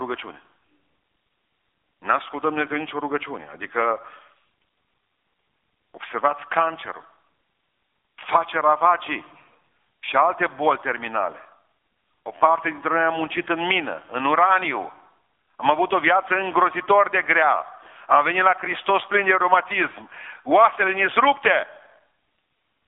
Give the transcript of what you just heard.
rugăciune. N-ascultăm Dumnezeu nicio rugăciune. Adică, observați cancerul. Face ravagii și alte boli terminale. O parte dintre noi am muncit în mină, în uraniu. Am avut o viață îngrozitor de grea. Am venit la Hristos plin de reumatism. Oasele ne rupte.